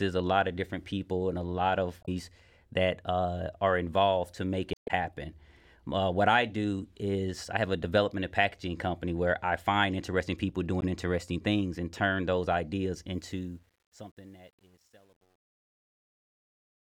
a lot of different people, and a lot of companies that uh, are involved to make happen. Uh, what I do is I have a development and packaging company where I find interesting people doing interesting things and turn those ideas into something that is sellable to move forward.